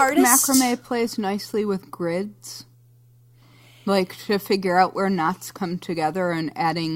hardest macrame plays nicely with grids like to figure out where knots come together and adding